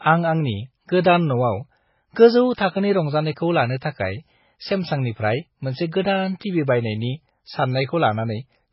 आं आंनि गोदान न'आव गोजौ थाखोनि रंजानायखौ लानो थाखाय सेमसांनिफ्राय मोनसे गोदान टीभी बायनायनि साननायखौ लानानै